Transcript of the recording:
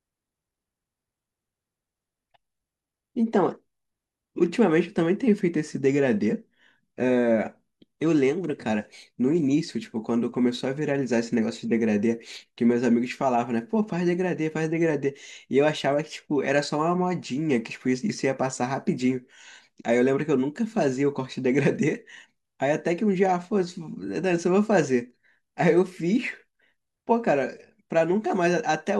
Então, ultimamente eu também tenho feito esse degradê. É, Eu lembro, cara, no início, tipo, quando começou a viralizar esse negócio de degradê, que meus amigos falavam, né? Pô, faz degradê, faz degradê. E eu achava que, tipo, era só uma modinha, que, tipo, isso isso ia passar rapidinho. Aí eu lembro que eu nunca fazia o corte de degradê. Aí até que um dia, ah, foda-se, isso eu vou fazer. Aí eu fiz. Pô, cara, pra nunca mais, a- até